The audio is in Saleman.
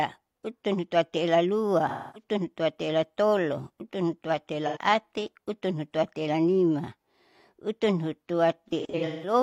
utunhutuatiela lua, utunhutuatiela tolo, utunhutuatiela ati, utunhutuatiela nima, utunhutuatiela